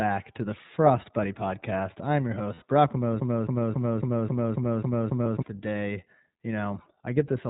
back to the Frost Buddy Podcast. I'm your host, Brock Moser, today. You know, I get this a